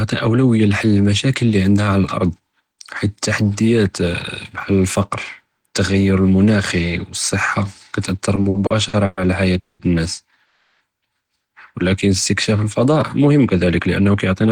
תְעְטִי אוּלוִיָּה לִחַל אלמְשַאכֶּל לִי עַנְדְהַא עַלַא לארד, חִית אלתַחַדִּיַאת בְּחַאל אלפַקְר, תְע׳יַיֻּר אלמֻנַאכִי וַאלצִחַּה כִּתְאַתִּר מֻבַּאשַרַה עַלַא חַיַאת אֶנָאס, וַלַכִּן אִסְתִכְשַאפ אלפְדַ'א מֻהִם כִּדַאלֶכּ לִאנַה כִּיְעְטִינַא